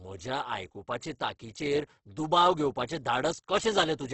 म्हज्या आयकुपाचे तांकीचेर दुबाव घेवपाचें धाडस कशें जालें तुजें?